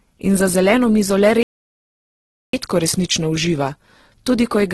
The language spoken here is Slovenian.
In za zeleno mizo le redko resnično uživa: "Tudi ko